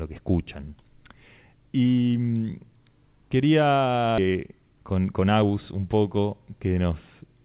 lo que escuchan. Y mm, quería que con, con Agus un poco, que nos,